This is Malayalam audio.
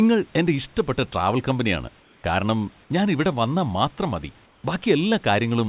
നിങ്ങൾ എന്റെ ഇഷ്ടപ്പെട്ട ട്രാവൽ കമ്പനിയാണ്, കാരണം ഞാൻ ഇവിടെ വന്നാ മാത്രം മതി. ബാക്കി എല്ലാ കാര്യങ്ങളും